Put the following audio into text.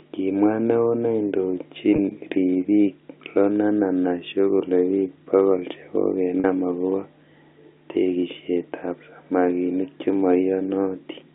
Kimwa neo neindojin ribik Loonena Naisho kole bik bokol chokokenam akobo tekishet ab samakinik. chemaiyonotin.